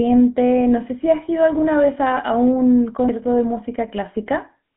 ambiente. No sé si has ido alguna vez a, a un concierto de música clásica.